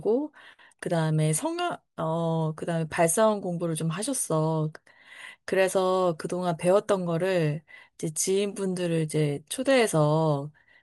그 다음에 성악, 어, 그 다음에 발사원 공부를 좀 하셨어. 그래서 그동안 배웠던 거를 이제 지인분들을 이제 초대해서